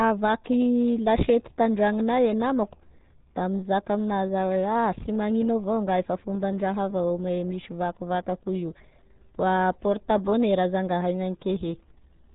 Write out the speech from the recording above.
nahavaky lasiety tandragnonah e namako da mizaka aminazy ah hoe ah sy magnino evao ngah io fa fomba-draha avao e misy vakivaky akoa io, porte bonera za nga hay nanike he.